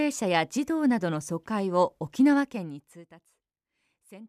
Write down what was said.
齢者や児童などの疎開を沖縄県に通達戦